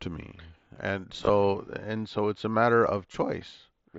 to me, and so and so it's a matter of choice.